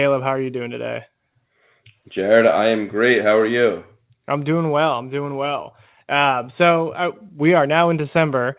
Caleb, how are you doing today? Jared, I am great. How are you? I'm doing well. I'm doing well. Um, so uh, we are now in December,